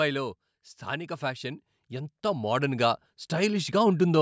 ముంబైలో స్థానిక ఫ్యాషన్ ఎంత మోడర్న్గా, స్టైలిష్గా ఉంటుందో.